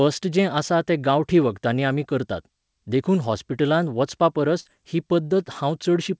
first जें आसा ते गांवठी वखदांनी आमी करतात, देखून हॉस्पिटलांत वचपापरस ही पद्दत हांव चडशीं